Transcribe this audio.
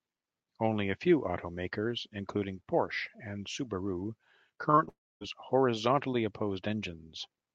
Only a few auto makers, including Porsche and Subaru, currently use horizontally opposed engines.